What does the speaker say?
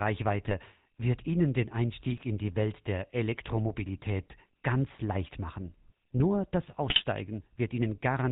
Reichweite wird Ihnen den Einstieg in die Welt der Elektromobilität ganz leicht machen. Nur das Aussteigen wird Ihnen garantiert